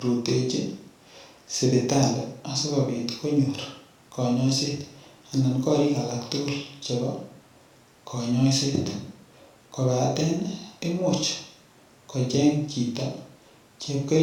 korutechi sipitali asikobit konyor kanyoiset anan korik alak tukul chebo kanyoiset kobaten imuch kocheng' chito